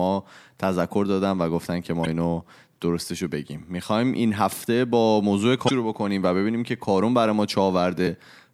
ما تذکر دادن و گفتن که ما اینو درستش رو بگیم میخوایم این هفته با موضوع کارون شروع بکنیم و ببینیم که کارون برای ما چه آورده